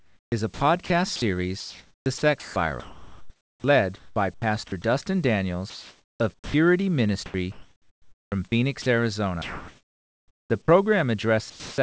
is a podcast series, The Sex Spiral, led by Pastor Dustin Daniels of Purity Ministry from Phoenix, Arizona. The program addresses